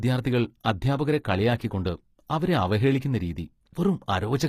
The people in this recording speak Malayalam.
വിദ്യാർത്ഥികൾ അധ്യാപകരെ കളിയാക്കിക്കൊണ്ട് അവരെ അവഹേളിക്കുന്ന രീതി വെറും അരോചകമാണ്.